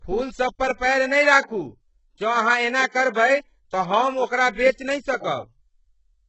फूलसभ पर पैर नहि राखू! जौं अहाँ एना करबै तऽ हम ओकरा बेच नहि सकब!